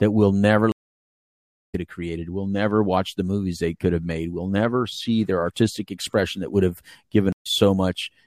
that we'll never could have created. We'll never watch the movies they could have made. We'll never see their artistic expression that would have given so much